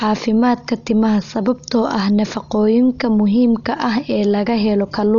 caafimaadka timaha sababtoo ah nafaqooyinka muhiimka ah ee laga helo